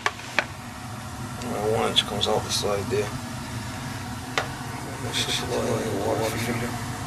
number one, which comes out the side there. supply with the water feeder.